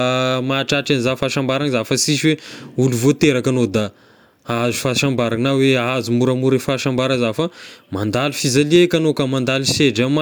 va mahatratry iza fahasambara iza fa sisy hoe olo vo teraka agnao da ahazo fahasambara na hoe ahazo moramora e fahasambara za fa mandalo fizalia eky agnao ka mandalo sedra